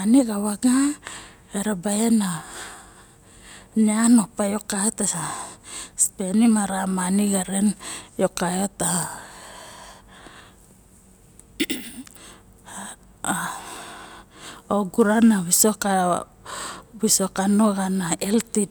vone ka vaga era baen a nian op yo kavot spenim a ra many xaren ta oguran a visok kano ka health